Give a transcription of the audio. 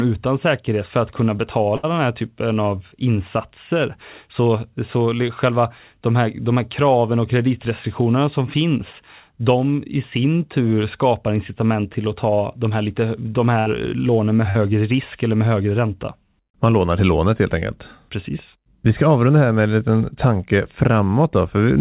utan säkerhet för att kunna betala den här typen av insatser. Så, så själva de här, de här kraven och kreditrestriktionerna som finns de i sin tur skapar incitament till att ta de här, lite, de här lånen med högre risk eller med högre ränta. Man lånar till lånet helt enkelt. Precis. Vi ska avrunda här med en liten tanke framåt då, för